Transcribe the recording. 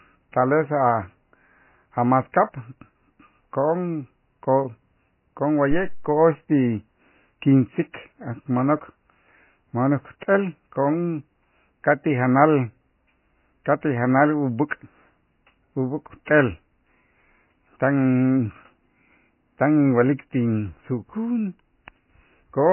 tales a' a' maskab' ko'on ko- ko'on wa'ye' ko'ox ti kinsik ajmo'nok mo'nok t'el ko'on ka' ti janal ka' ti janal ub'äk' ub'äk' t'el, tan tan inwa'lik tinsukun